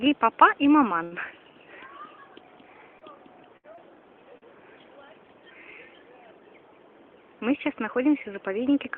папа и маман. Мы сейчас находимся в заповеднике